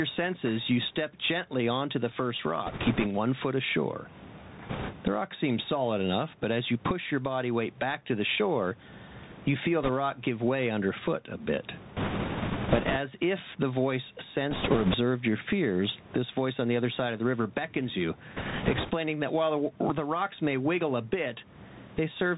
senses, you step gently onto the first rock, keeping one foot ashore. The rock seems solid enough, but as you push your body weight back to the shore, you feel the rock give way underfoot a bit. But as if the voice sensed or observed your fears, this voice on the other side of the river beckons you, explaining that while the, rocks may wiggle a bit, they serve